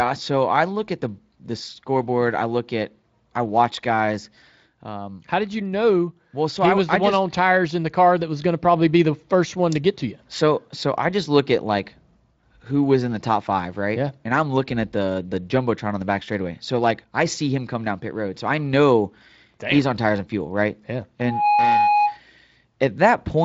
so I look at the the scoreboard. I look at I watch guys. Um, how did you know well, so he I was the I one just, on tires in the car that was going to probably be the first one to get to you. So, so I just look at like who was in the top five, right? Yeah. And I'm looking at the the jumbotron on the back straightaway. So like I see him come down pit road. So I know Damn. he's on tires and fuel, right? Yeah. And and at that